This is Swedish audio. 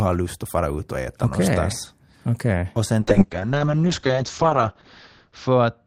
ha lust att fara ut och äta okay. någonstans. Okay. Och sen tänker jag, nej men nu ska jag inte fara för att